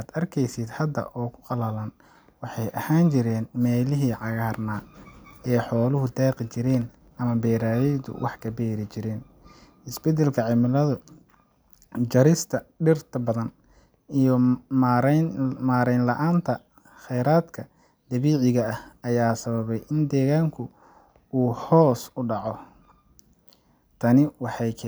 aad arkaysid hadda oo qalalan, waxay ahaan jireen meelihii cagaarnaa ee xooluhu daaqi jireen ama beeraleydu wax ka beeri jireen. Isbedelka cimilada, jarista dhirta badan, iyo maarayn la’aanta kheyraadka dabiiciga ah ayaa sababay in deegaanka uu hoos u dhaco. Tani waxay